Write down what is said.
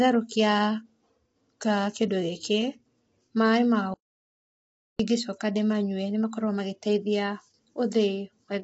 ingĩtherũkia kĩndũ gĩkĩ, maĩ mayo ingĩcoka ndĩmanyue nĩmakoragwo magĩteithia ũthĩi mwega